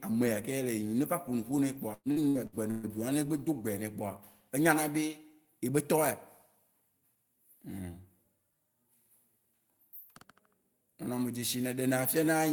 ame ya kaye le ye nyim. Ne eva ƒo nu ƒo ne kpoa, ne nye egbe yi wo dona, ne egbe dó egbea nae kpoa, enya na be ye be tɔ eya. Nɔnɔme, dzesi si yine wò ɖena fia na, ye